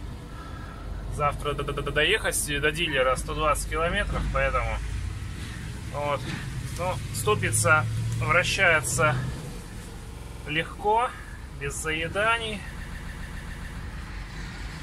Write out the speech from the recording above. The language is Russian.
завтра доехать до дилера 120 километров, поэтому вот. но ну, ступица вращается легко, без заеданий.